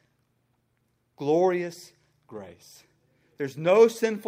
glorious grace. There's no sinful